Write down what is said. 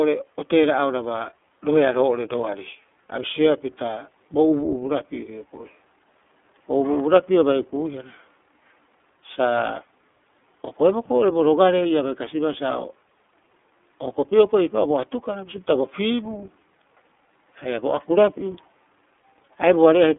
o teera'aorabaroeaa roo'ore roari. A bisioea pita bo ubu'uburapiu hioko'i. Bo ubu'uburapiu abai hukuihara sa hokoeboo hioko'i bo rogaree ia bai kasibaa sa o hokopieeboo eipa'oo bisio pita bo atukara, bisio pita bo piibuu haia bo akurapiu. A ebu- hareea hita